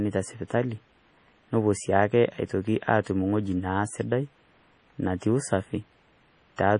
te sipitali, nepuo sii ake atum wueji naa sidai natii usafii